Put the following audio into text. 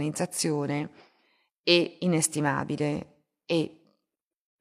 un'organizzazione è inestimabile e